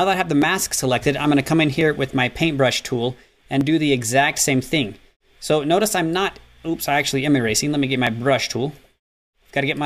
that I have the mask selected, I'm gonna come in here with my paintbrush tool and do the exact same thing. So notice I'm not, oops, I actually am erasing. Let me get my brush tool. I've gotta get